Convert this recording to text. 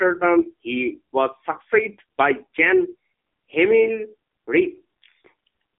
Amsterdam he was succeeded by Jan Hemelrijk.